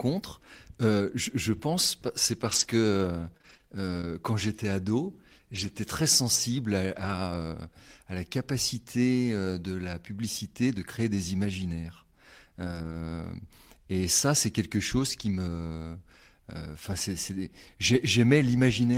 rencontres. je, je, pense, c'est parce que quand j'étais ado, j'étais très sensible à, à, la capacité de la publicité de créer des imaginaires. Et ça, c'est quelque chose qui me... Euh, j'aimais l'imaginaire